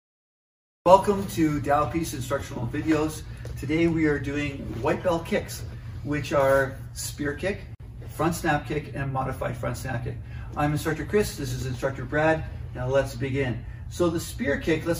Welcome to Tao of Peace Instructional Videos. Today we are doing white belt kicks, which are spear kick, front snap kick, and modified front snap kick. I'm Instructor Chris, this is Instructor Brad. Now let's begin. So the spear kick, let's